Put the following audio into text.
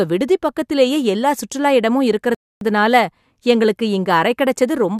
விடுதி பக்கத்துலயே எல்லா சுற்றுலா இடமும் இருக்கறதுனால எங்களுக்கு இங்க அறை கிடைச்சது ரொம்ப